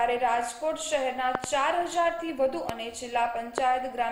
ત્યારે રાજકોટ શહેરના ચાર હજારથી વધુ અને જિલ્લા પંચાયત ગ્રામ્ય